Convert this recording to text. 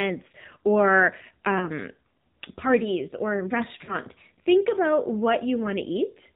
events or um, parties or restaurant, think about what you want to eat,